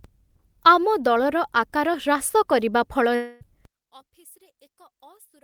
ଆମ ଦଳର ଆକାର ହ୍ରାସ କରିବା ଫଳରେ ଅଫିସରେ ଏକ ଅସୁରକ୍ଷା